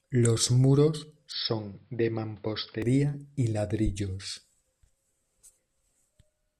Los muros son de mampostería y ladrillos.